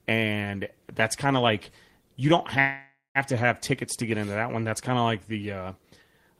and that's kind of like you don't have to have tickets to get into that one. That's kind of like the uh,